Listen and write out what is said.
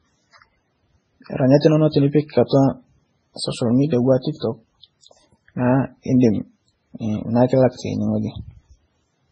iranyat inono tenipik atua social media anaa tiktok naa indim nikilak teine wueji